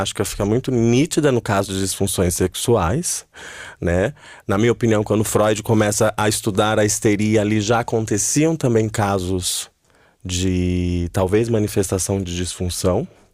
fica muito nítida no caso de disfunções sexuais, né? Na minha opinião, quando Freud começa a estudar a histeria, ali já aconteciam também casos de talvez manifestação de disfunção.